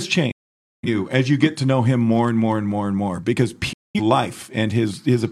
changed you as you get to know him more and more and more and more? Because Peter's life and his his